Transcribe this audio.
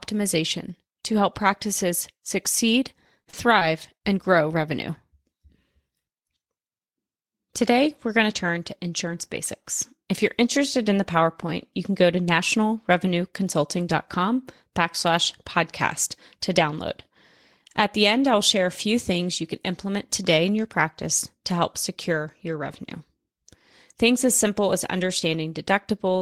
optimization to help practices succeed, thrive, and grow revenue. Today, we're going to turn to insurance basics. If you're interested in the PowerPoint, you can go to nationalrevenueconsulting.com backslash podcast to download. At the end, I'll share a few things you can implement today in your practice to help secure your revenue. Things as simple as understanding deductibles,